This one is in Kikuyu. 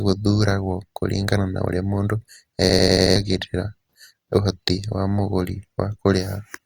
gũthuuragwo kũringana na ũrĩa mũndũ erĩgagĩrĩra ũhoti wa mũgũri wa kũrĩha.